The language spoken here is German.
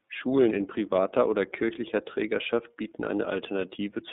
Schulen in privater oder kirchlicher Trägerschaft bieten eine Alternative zur